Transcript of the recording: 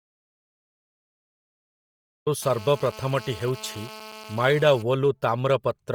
ପଲ୍ଲବମାନଙ୍କ ସର୍ବପ୍ରଥମଟି ହେଉଛି ମାୟିଡ଼ାୱୋଲୁ ତାମ୍ରପତ୍ର,